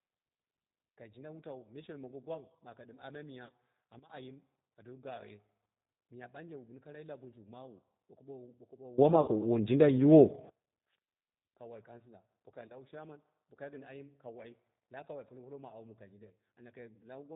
kai jinda wutau, mishon mongo gwang mɨ aka ɗɨm ame miya amma ayɨm a doni gaa ghe. miya ɓanje wun bin kara la gunjuk mawu. Ka ɗoowu bo ka ɓoowu woma awu ji ndai yiwo fit ka wai kangshila bo kai lau shiya man bo kai gɨn ayim ka wailawa wai polopolo ma ayi mi kai jindai, ana kai law